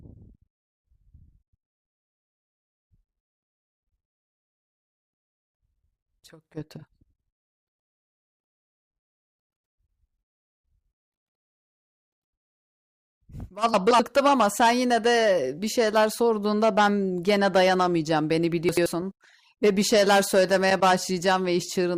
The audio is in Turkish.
Çok kötü. Vallahi bıktım ama sen yine de bir şeyler sorduğunda ben gene dayanamayacağım. Beni biliyorsun. Ve bir şeyler söylemeye başlayacağım ve iş çığırından